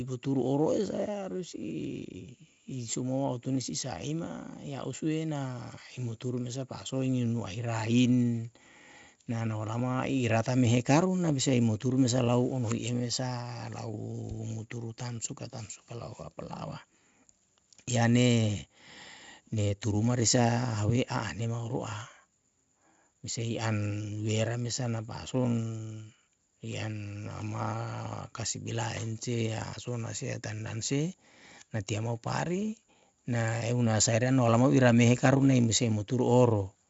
buturu oro e sae harus i somuo mo otun si sa'ima ya usue na i muturu mesa pa'asoi ni nua ahirain nano olama i tara me hekaru na bisa e muturu mesa lau ono hi e mesa lau muturu tam suka tam suka lau apalawa. yane ne turu ma resa haue a ane mau ro'a bisa i an wera mesa na pa'ason i an ama kasibi lain se a sona se a tandan se na tia mau pari na euna saere na olama ira me hekaru nae mesae muturu oro